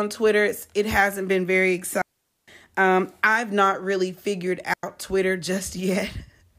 Twitter, it hasn't been very exciting. Um, I've not really figured out Twitter just yet.